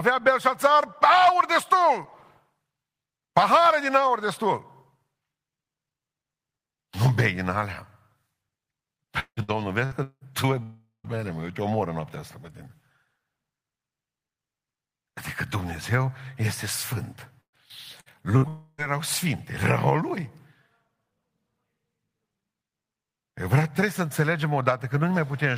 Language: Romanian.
avea Belșațar aur destul. Pahare din aur destul. Nu bei din alea. Păi ce, Domnul, vezi că tu e mea, mă, eu te omor în noaptea asta pe tine. Adică Dumnezeu este sfânt. Lucrurile erau sfinte, erau lui. Eu vreau, trebuie să înțelegem odată că nu ne mai putem